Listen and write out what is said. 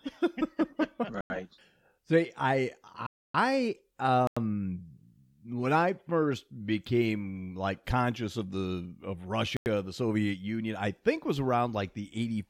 right. So I I um when I first became like conscious of the of Russia, the Soviet Union, I think was around like the 84